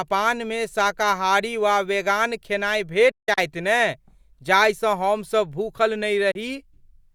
जापानमे शाकाहारी वा वेगान खेनाइ भेटि जायत ने जाहि सँ हमसभ भूखल नहि रही।